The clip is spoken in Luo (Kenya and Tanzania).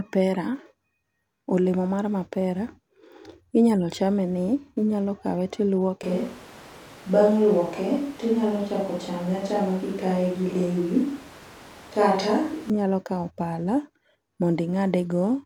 mapera, olemo mar mapera. Inyalo chame ni inyalo kawe tiluoke, bang' luoke tinyalo chako chame achama kikaye gi lewi. Kata inyalo kawo pala monding'ade go